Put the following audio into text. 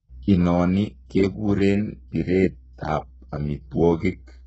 Inoni kekureen pireet ab omitwogik